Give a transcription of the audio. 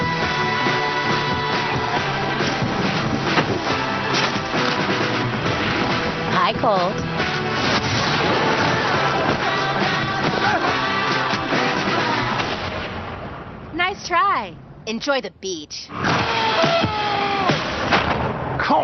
Colt. Nice try. Enjoy the beach. Come